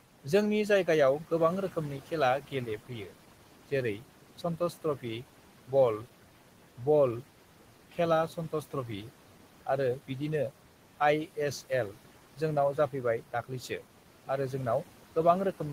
"जोंनि जायगायाव गोबां रोखोमनि खेला गेलेफैयो जेरै सन्टष थ्रफि (Santosh Trophy) बल (ball), बल (ball) खेला सन्टष थ्रफि (Santosh Trophy) आरो बिदिनो आइ एस एल (ISL) जोंनाव जाफैबाय दाख्लैसो आरो जोंनाव गोबां रोखोमनि